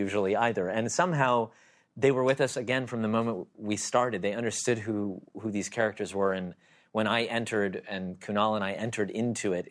usually either and somehow they were with us again from the moment we started they understood who who these characters were and when I entered and Kunal and I entered into it,